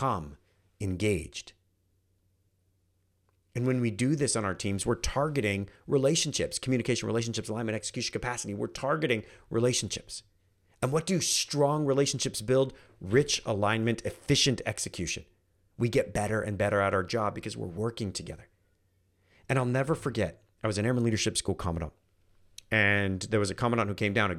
become engaged. And when we do this on our teams, we're targeting relationships, communication, relationships, alignment, execution, capacity. We're targeting relationships. And what do strong relationships build? Rich alignment, efficient execution. We get better and better at our job because we're working together. And I'll never forget, I was an Airman Leadership School commandant. And there was a commandant who came down, a